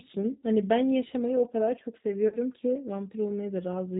Hani ben yaşamayı o kadar çok seviyorum ki vampir olmaya da razıyım.